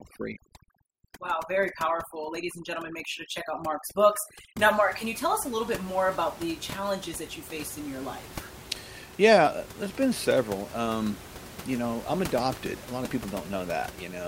free. Wow, very powerful. Ladies and gentlemen, make sure to check out Mark's books. Hmm. Now, Mark, can you tell us a little bit more about the challenges that you faced in your life? Yeah, there's been several. Um, you know, I'm adopted. A lot of people don't know that, you know,